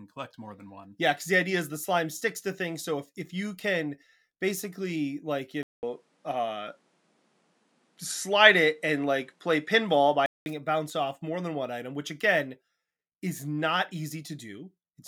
collect more than one. Yeah, because the idea is the slime sticks to things. So if if you can basically like you know uh slide it and like play pinball by having it bounce off more than one item, which again is not easy to do. It's